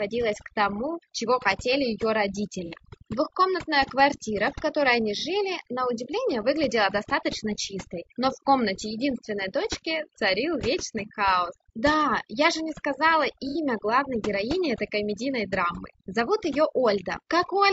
сводилось к тому, чего хотели ее родители. Двухкомнатная квартира, в которой они жили, на удивление выглядела достаточно чистой, но в комнате единственной дочки царил вечный хаос. Да, я же не сказала имя главной героини этой комедийной драмы. Зовут ее Ольда. Как